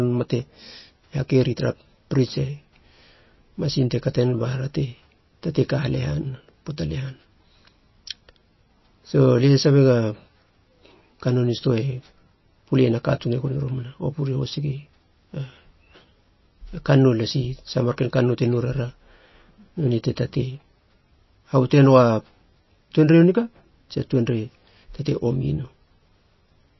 solon mate be hakeri tara prits ba masin te kate nen bate tatei ka haleha nana poata lehana. So lie sabega a kannou ni stoa e puliena katuun, e goni romana opuri hosiki. A kannou lasi, saha marken kannou te nou rara nonei te tatei habute nou a tuenrei u niga tsi tuenrei tatei ominou,